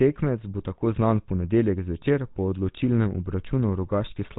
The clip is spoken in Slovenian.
tekmec bo tako znan v ponedeljek zvečer po odločilnem obračunu v Rogaški